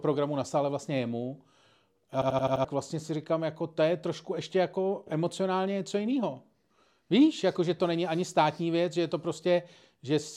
programu na sále vlastně jemu. Já tak vlastně si říkám, jako to je trošku ještě jako emocionálně něco jiného. Víš, jako že to není ani státní věc, že je to prostě, že